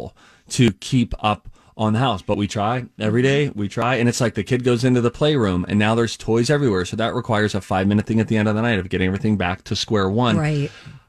to keep up on the house. But we try every day. We try, and it's like the kid goes into the playroom, and now there's toys everywhere. So that requires a five minute thing at the end of the night of getting everything back to square one. Right.